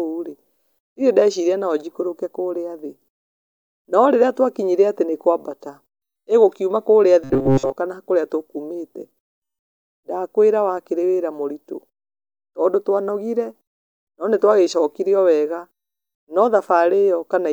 kũu-rĩ, ndirĩ ndeciria nonjikũrũke kũrĩa thĩ, no rĩrĩa twakinyire atĩ nĩ kwambata , ĩ gũkiuma kũrĩa thĩ gũcoka na kũrĩa tũkũmĩte, ndakwĩra wakĩrĩ wĩra mũritũ, tondũ twa nogire no nĩ twagĩcokire o wega, no thabarĩ ĩyo kana